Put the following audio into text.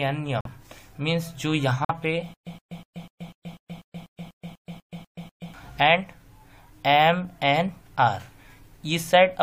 N M means जो यहाँ पे एंड एम एन आर ये साइड